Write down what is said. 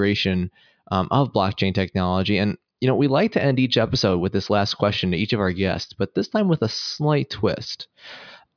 integration um, of blockchain technology. And, you know, we like to end each episode with this last question to each of our guests, but this time with a slight twist.